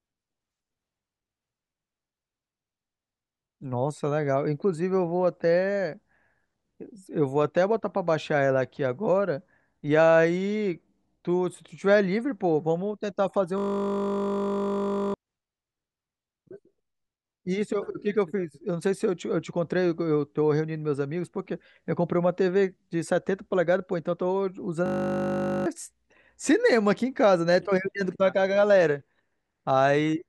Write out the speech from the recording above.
Nossa, legal. Inclusive, eu vou até eu vou até botar pra baixar ela aqui agora. E aí, tu, se tu tiver livre, pô, vamos tentar fazer um E isso, eu- o que que eu fiz? Eu não sei se eu te, eu te encontrei, eu eu tô reunindo meus amigos, porque eu comprei uma TV de 70 polegadas, pô, então eu tô usando c- cinema aqui em casa, né? Tô reunindo com a com a galera. Aí,